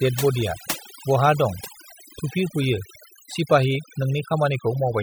dad बडिआ बहा दं थुपि खुयो सिपाहि नोंनि खामानिखौ मावबाय